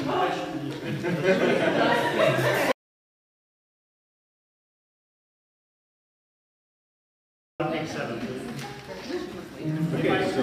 Oh, I Bottom page seven. If I, Okay, so,